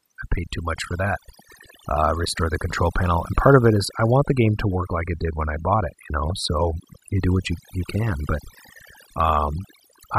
I paid too much for that uh, restore the control panel. And part of it is I want the game to work like it did when I bought it, you know. So you do what you, you can, but um,